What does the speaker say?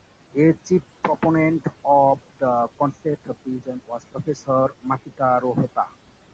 A chief proponent of the concept and design was Professor Makitaro Hotta.